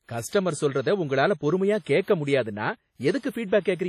Customer சொல்றத உங்களால பொறுமையா கேக்க முடியாதுன்னா எதுக்கு ஃபீட்பேக் கேக்கிறீங்க?